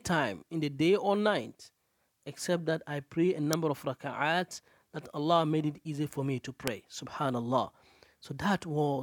time in the day or night, except that I pray a number of raka'at that Allah made it easy for me to pray. Subhanallah. So that was